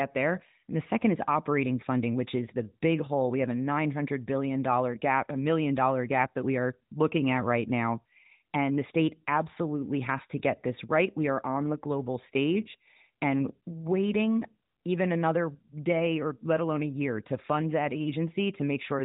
get there. And the second is operating funding, which is the big hole. We have a $900 billion gap, a million dollar gap that we are looking at right now. And the state absolutely has to get this right. We are on the global stage and waiting even another day or let alone a year to fund that agency to make sure